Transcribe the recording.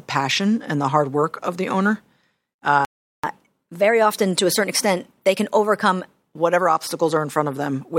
passion and the hard work of the owner. Uh, very often, to a certain extent, they can overcome whatever obstacles are in front of them with